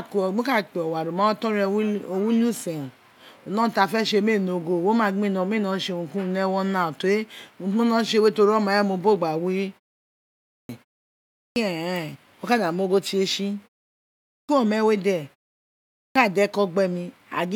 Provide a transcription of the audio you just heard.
kpe owa ro man otron re wi uli-usen o ne urun ti a je tse mee ne ogho wo ma gin mee no tse mee no tse urun ki urun ni ewo wo teri ti mo ho tse we mo ba oma we gha wi gin e o ka du mu ogho tie tse school ome gha de a gbi deko gbe mi aghan